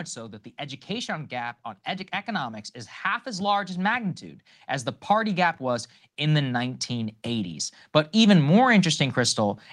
so that the education gap on economics is half as large in magnitude as the party gap was in the 1980s. But even more interesting, Krystal, and